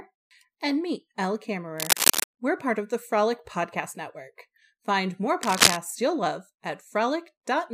And me, Al Kammerer. We're part of the Frolic Podcast Network. Find more podcasts you'll love at frolic.media